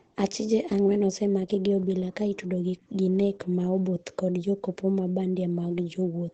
achije ang'wen osemaki gi obila ka itudogi gi nek ma oboth kod jokopo ma bandia mag jowuoth,